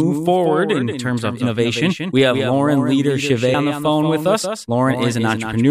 move forward in terms of innovation, we have Lauren Leader Chivée on the phone with us. Lauren is an entrepreneur,